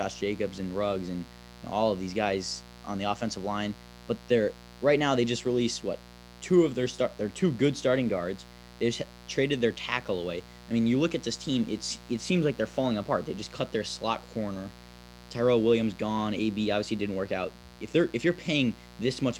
Josh Jacobs and Ruggs and you know, all of these guys on the offensive line, but they're right now they just released what two of their start their two good starting guards they just traded their tackle away. I mean, you look at this team; it's it seems like they're falling apart. They just cut their slot corner. Tyrell Williams gone. AB obviously didn't work out. If they're if you're paying this much